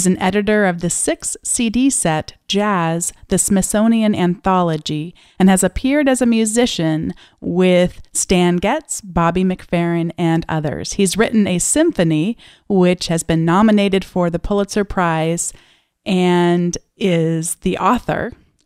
an editor of the six CD set Jazz, the Smithsonian Anthology, and has appeared as a musician with Stan Getz, Bobby McFerrin, and others. He's written a symphony, which has been nominated for the Pulitzer Prize, and is the author